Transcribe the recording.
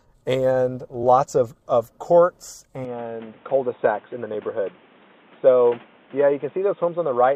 and lots of, of courts and cul de sacs in the neighborhood. So yeah, you can see those homes on the right